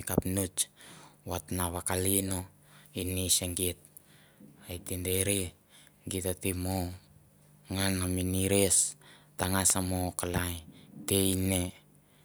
kapinots vat na vakalaia no ini dse geit, ai te deria geit ta te mo ngan mi nires tangas mo kalai tei ne.